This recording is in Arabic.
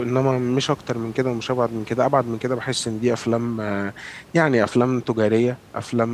إنما مش أكتر من كده ومش أبعد من كده أبعد من كده بحس إن دي أفلام آه يعني أفلام تجارية أفلام